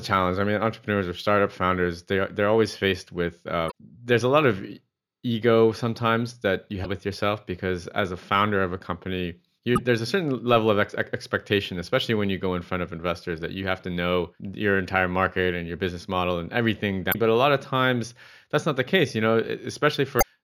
challenge. I mean, entrepreneurs or startup founders, they they're always faced with um, there's a lot of ego sometimes that you with yourself because as a founder of a company there's a certain level of ex- expectation especially when you go in front of investors that you have to know your entire market and your business model and everything down but a lot of times that's not the case you know especially for